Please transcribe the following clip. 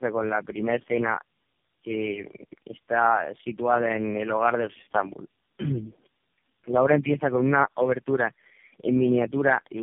con la primera escena que está situada en el hogar de los Estambul. la obra empieza con una obertura en miniatura